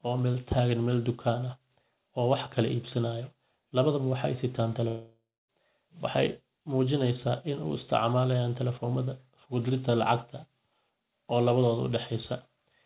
oo Mel taagan, Mel tukan ah oo wax kala ibsanayo, labadodaba waxay sitaan waxay muujineysa in uu isticmaalayan talefomada isku dirida lacagta oo labadoda udhaxeysa,